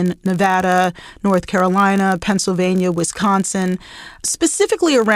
Nevada, North Carolina, Pennsylvania, Wisconsin, specifically around